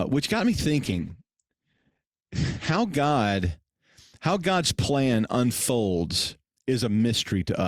which got me thinking how God, how God's plan unfolds is a mystery to